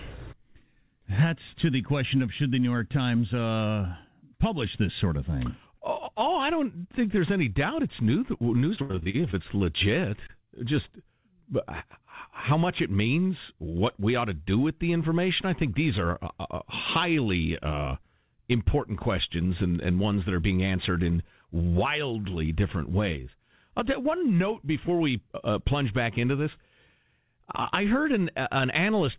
That's to the question of should the New York Times uh, publish this sort of thing? Oh, oh I don't think there's any doubt it's new, newsworthy if it's legit. Just uh, how much it means, what we ought to do with the information. I think these are uh, uh, highly uh, important questions and, and ones that are being answered in wildly different ways. I'll tell one note before we uh, plunge back into this. I heard an, uh, an analyst